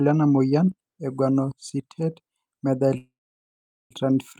lena moyian e Guanidinoacetate methyltransferase